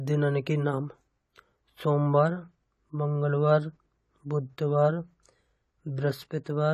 दिनों के नाम सोमबार, मंगलवार, बुधवार, भृस्पतिवार,